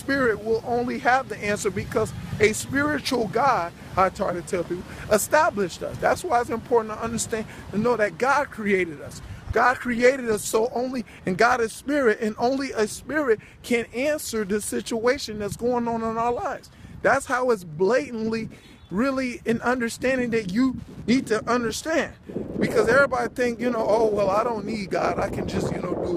spirit will only have the answer because a spiritual God, I try to tell people, established us. That's why it's important to understand and know that God created us. God created us so only, and God is spirit, and only a spirit can answer the situation that's going on in our lives. That's how it's blatantly really an understanding that you need to understand because everybody think you know oh well i don't need god i can just you know do